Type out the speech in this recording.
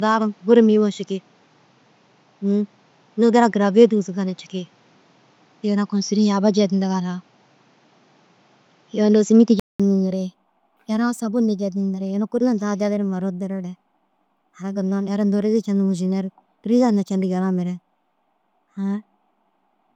haraa buru muhima cikii ũũ nûdira girabiya tigisiga na cikii. Yuna kôstiri yagaba jedinga ara iyoo undoo sîmiti jendiga erea sabunu jendinig unu kurii daha ôroza ru cendiŋa hinne ru. Hãã